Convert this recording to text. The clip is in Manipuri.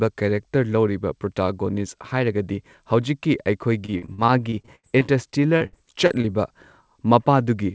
ꯀꯦꯔꯦꯛꯇꯔ ꯂꯧꯔꯤꯕ ꯄ꯭ꯔꯣꯇꯥꯒꯣꯅꯤꯁ ꯍꯥꯏꯔꯒꯗꯤ ꯍꯧꯖꯤꯛꯀꯤ ꯑꯩꯈꯣꯏꯒꯤ ꯃꯥꯒꯤ ꯏꯟꯇꯔꯁ꯭ꯇꯦꯂꯔ ꯆꯠꯂꯤꯕ ꯃꯄꯥꯗꯨꯒꯤ